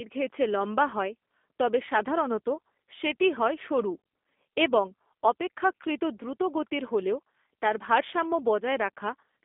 দৈর্ঘ্যের চেয়ে লম্বা হয়, তবে সাধারণত সেটি হয় সরু এবং অপেক্ষাকৃত দ্রুতগতির হলেও তার ভারসাম্য বজায় রাখা